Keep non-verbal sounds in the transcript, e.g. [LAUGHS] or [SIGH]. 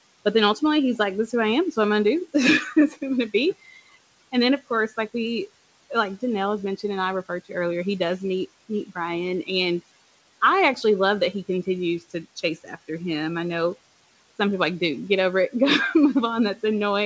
But then ultimately he's like, this is who I am. So I'm going to do. [LAUGHS] this is who I'm going to be. And then, of course, like we, like Danelle has mentioned and I referred to earlier, he does meet meet Brian. And I actually love that he continues to chase after him. I know some people like, dude, get over it, [LAUGHS] go move on. That's annoying.